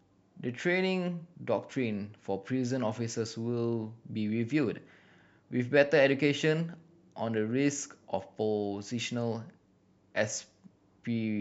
the training doctrine for prison officers will be reviewed with better education on the risk of positional asphyxiation